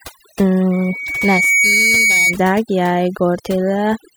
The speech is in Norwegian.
Nesten hver dag jeg går til